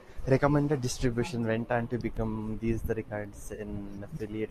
Recommended Distribution went on to become These Records, an affiliated